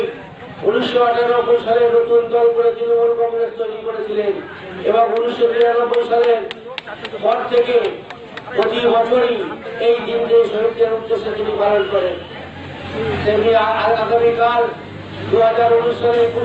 উনিশশো আটানব্বই সালে নতুন দল করে তৃণমূল কংগ্রেস তৈরি করেছিলেন এবং উনিশশো নিরানব্বই সালের পর থেকে প্রতি বছরই এই দিনটি শহীদদের উদ্দেশ্যে তিনি পালন করেন তেমনি আগামীকাল দু হাজার উনিশ সালে একুশে